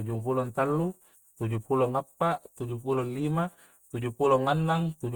tujung pulo tallu tujung pulo ngappa tujung pulo lima, tujung pulo ngannang, tujung